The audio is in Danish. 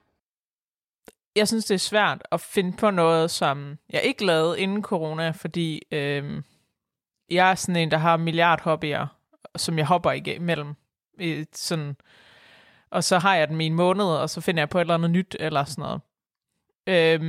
jeg synes, det er svært at finde på noget, som jeg ikke lavede inden corona, fordi øh, jeg er sådan en, der har milliard hobbyer, som jeg hopper imellem. I, sådan, og så har jeg den i en måned, og så finder jeg på et eller andet nyt, eller sådan noget. Øh,